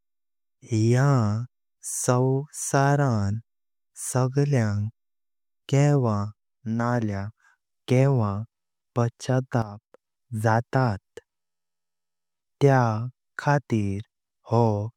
या संसारेन सगळ्यांक किवा नाळा किवा पछयाताप जातात। त्या खातीर हो